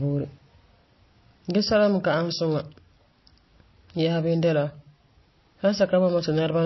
buuri. Ge sɛla me n ka ani suŋa yɛsa bini de la, sansɛka boi mɛ ti nɛreba